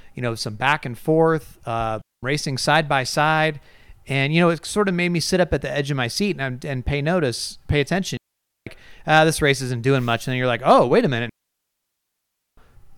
You know, some back and forth, uh, racing side by side, and you know, it sort of made me sit up at the edge of my seat and and pay notice, pay attention. like, ah, this race isn't doing much, and then you're like, oh, wait a minute